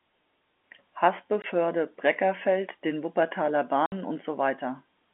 Haspe-Vörde-Breckerfeld, den Wuppertaler Bahnen usw.